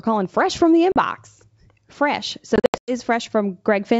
calling Fresh from the Inbox fresh. So this is fresh from Greg Finn's